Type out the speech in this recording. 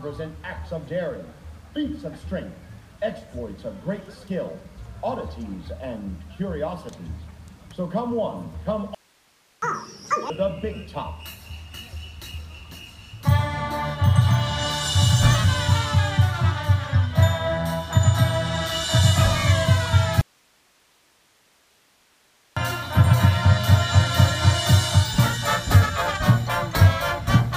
present acts of daring, feats of strength, exploits of great skill, oddities and curiosities. So come one, come all, under the big top.